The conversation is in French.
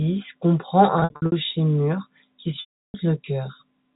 comprend un clocher-mur qui surmonte le chœur.